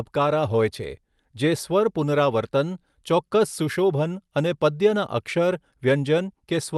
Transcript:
ધબકારા હોય છે, જે સ્વર પુનરાવર્તન, ચોક્કસ સુશોભન અને પદ્યના અક્ષર, વ્યંજન, કે